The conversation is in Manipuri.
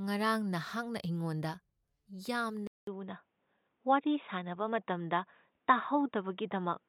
ꯉꯔꯥꯡ ꯅꯍꯥꯛꯅ ꯑꯩꯉꯣꯟꯗ ꯌꯥꯝꯅ ꯂꯨꯅ ꯋꯥꯔꯤ ꯁꯥꯅꯕ ꯃꯇꯝꯗ ꯇꯥꯍꯧꯗꯕꯒꯤꯗꯃꯛ